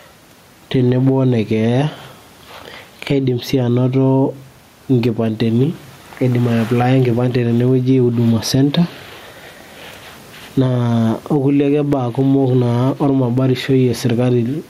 tenebo o nekeeya, kaidim sii anoto nkipandeni, kaidim aiapplaya enkipande tenewueji e huduma centre naa okulie ake baa kumok naa ormabarishoi e sirkali